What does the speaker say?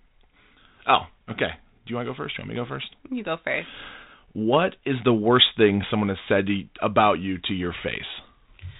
Oh, okay. Do you want to go first? Do you want me to go first? You go first. What is the worst thing someone has said about you to your face?